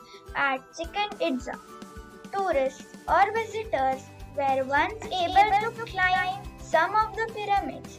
at Chichen Itza. Tourists or visitors were once able to climb some of the pyramids,